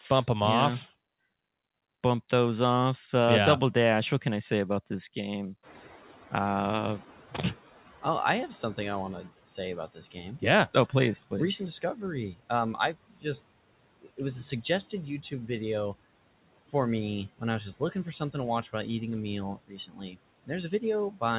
Bump them off. Bump those off. Uh, Yeah. Double dash. What can I say about this game? Uh, Oh, I have something I want to say about this game. Yeah. oh, please, please. Recent discovery. Um, I just it was a suggested YouTube video for me when I was just looking for something to watch while eating a meal recently. And there's a video by